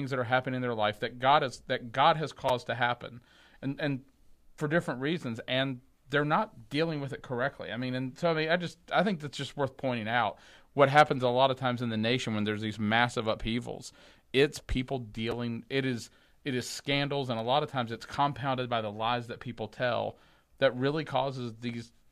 that are happening in their life that God is that God has caused to happen. And and for different reasons and they're not dealing with it correctly. I mean, and so I mean, I just I think that's just worth pointing out what happens a lot of times in the nation when there's these massive upheavals. It's people dealing. It is it is scandals, and a lot of times it's compounded by the lies that people tell that really causes these.